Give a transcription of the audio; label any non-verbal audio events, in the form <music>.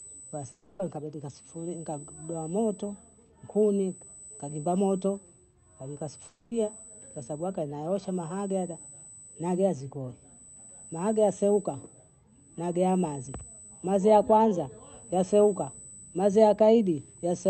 kuyasagua <hesitation> nikagua moto, kuni, kajimba moto, kaweka sufuria, kwa sabu yake anayaosha mahage aga, mahage yazikua, mahage yaseuka, magia mazi, mazi ya kwanza yaseuka, mazi ya kaidi